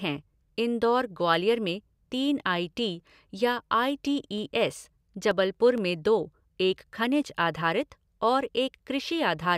हैं इंदौर, ग्वालियर में तीन आई टी या आई टी ईएस , जबलपुर में दो, एक खनिज आधारित और एक कृषि आधारित।